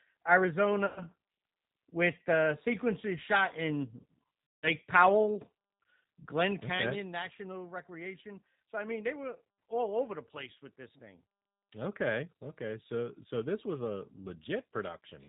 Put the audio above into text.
arizona with uh, sequences shot in Lake Powell, Glen Canyon okay. National Recreation. So I mean, they were all over the place with this thing. Okay, okay. So so this was a legit production.